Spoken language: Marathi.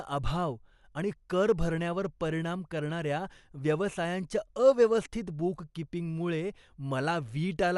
अभाव आणि कर भरण्यावर परिणाम करणाऱ्या व्यवसायांच्या अव्यवस्थित बूककीपिंगमुळे मला वीट आला